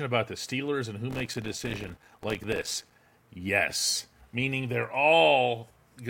about the Steelers and who makes a decision like this yes, meaning they're all going